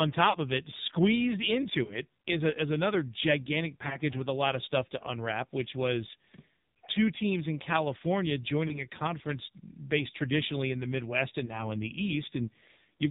on top of it, squeezed into it is a, is another gigantic package with a lot of stuff to unwrap, which was two teams in California joining a conference based traditionally in the Midwest and now in the East. And you've